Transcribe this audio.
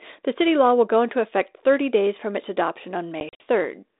The city law will go into effect 30 days from its adoption on May 3rd.